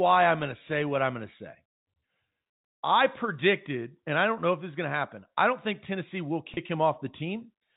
why I'm going to say what I'm going to say. I predicted, and I don't know if this is going to happen. I don't think Tennessee will kick him off the team.